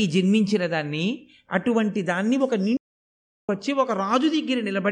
జన్మించిన దాన్ని అటువంటి దాన్ని ఒక నిండు వచ్చి ఒక రాజు దగ్గర నిలబడి